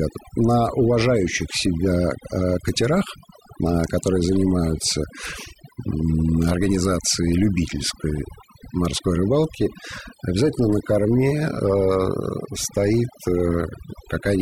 году. На уважающих себя э, катерах, на которые занимаются организации любительской морской рыбалки, обязательно на корме э, стоит э, какая-нибудь